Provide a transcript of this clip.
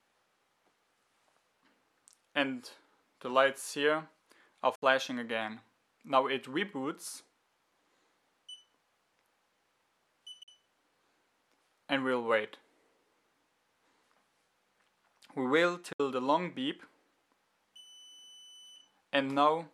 and the lights here are flashing again. Now it reboots and we'll wait. We will till the long beep and now